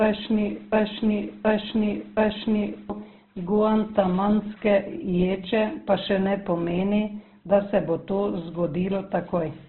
skorajšnji guantanamske ječe pa še ne pomeni, da se bo to zgodilo takoj.